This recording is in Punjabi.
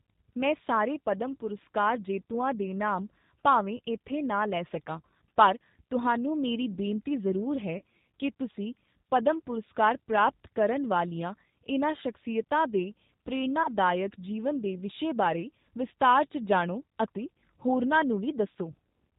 ਮੈਂ ਸਾਰੇ ਪਡੈਮਪੁਰਸਕਾਰ ਜੇਤੂਆਂ ਦੇ ਨਾਮ ਭਾਵੇਂ ਇੱਥੇ ਨਾ ਲੈ ਸਕਾਂ ਪਰ ਤੁਹਾਨੂੰ ਮੇਰੀ ਬੇਨਤੀ ਜ਼ਰੂਰ ਹੈ ਕੀ ਤੁਸੀਂ ਪਡੈਮਪੁਰਸਕਾਰ ਪ੍ਰਾਪਤ ਕਰਨ ਵਾਲੀਆਂ ਇਨ੍ਹਾਂ ਸ਼ਖ਼ਸੀਅਤਾਂ ਦੇ ਪ੍ਰੇਰਣਾਦਾਇਕ ਜੀਵਨ ਦੇ ਵਿਸ਼ੇ ਬਾਰੇ ਵਿਸਤਾਰ ਚ ਜਾਣੋ ਅਤੇ ਹੋਰਨਾਂ ਨੂੰ ਵੀ ਦੱਸੋ।